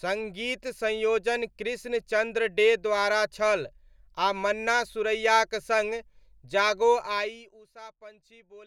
सङ्गीत संयोजन कृष्ण चन्द्र डे द्वारा छल आ मन्ना सुरैयाक सङ्ग 'जागो आई उषा पञ्छी बोले